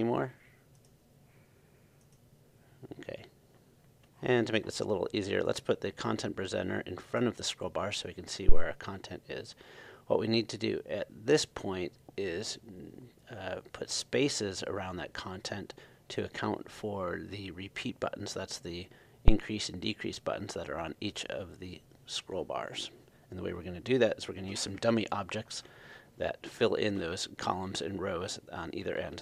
anymore Okay. And to make this a little easier, let's put the content presenter in front of the scroll bar so we can see where our content is. What we need to do at this point is uh, put spaces around that content to account for the repeat buttons. That's the increase and decrease buttons that are on each of the scroll bars. And the way we're going to do that is we're going to use some dummy objects that fill in those columns and rows on either end